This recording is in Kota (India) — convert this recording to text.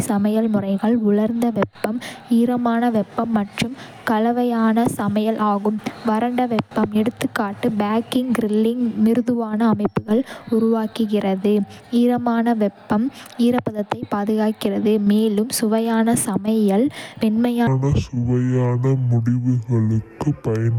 சமையல் முறைகள் உலர்ந்த வெப்பம், ஈரமான வெப்பம் மற்றும் கலவையான சமையல் ஆகும். வறண்ட வெப்பம் எ.கா., பேக்கிங், கிரில்லிங் மிருதுவான அமைப்புகளை உருவாக்குகிறது, ஈரமான வெப்பம் ஈரப்பதத்தைப் பாதுகாக்கிறது, மேலும் கலவையான சமையல் மென்மையான, சுவையான முடிவுகளுக்குப்